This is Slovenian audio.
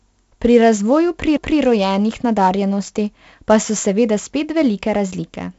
Pri razvoju prirojenih nadarjenosti pa so seveda spet velike razlike.